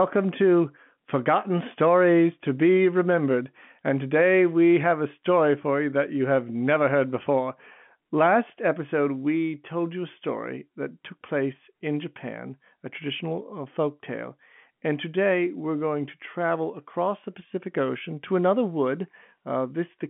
welcome to Forgotten Stories to Be Remembered. And today we have a story for you that you have never heard before. Last episode, we told you a story that took place in Japan, a traditional uh, folk tale. And today we're going to travel across the Pacific Ocean to another wood, uh, this the